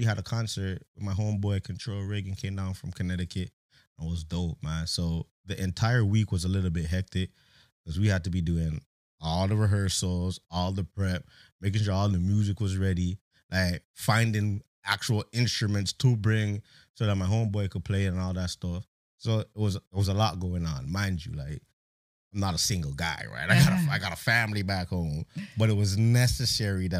had a concert. My homeboy Control Reagan came down from Connecticut. and was dope, man. So the entire week was a little bit hectic because we had to be doing all the rehearsals, all the prep, making sure all the music was ready, like finding actual instruments to bring so that my homeboy could play and all that stuff. So it was it was a lot going on, mind you. Like I'm not a single guy, right? I got a, I got a family back home, but it was necessary that